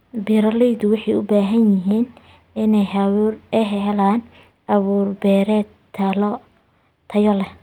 Beeraleydu waxay u baahan yihiin inay helaan abuur-beereed tayo leh.